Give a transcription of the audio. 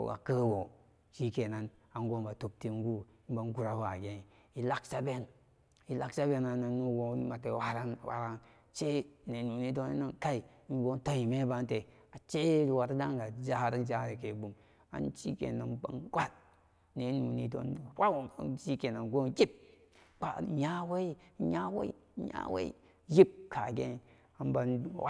Kego shikenan goma tub timgóó iban jura wage ilagsben ilagsabenanni ino ima te pwaran she ne nóónidonannen kai bun toyi membante ashe nawaridag jarijari kebum anshekena iban kpat nenóónidon pwo anshe go yib nyawai nyawai nyawai nyawai yib kage amba